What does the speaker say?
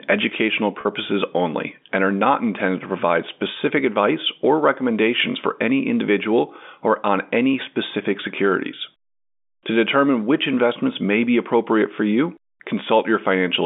educational purposes only and are not intended to provide specific advice or recommendations for any individual or on any specific securities. To determine which investments may be appropriate for you, consult your financial